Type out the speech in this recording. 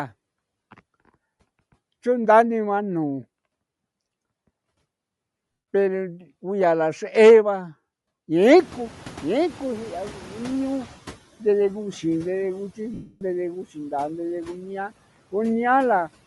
chundani ba nu pero guyaa la xree ba yeku yeku je' a ruguñio de deguxidee de guchijnu de deguxindaa de deguñia unia la